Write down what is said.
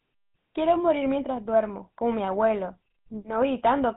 Quiero morir mientras duermo, como mi abuelo. No gritando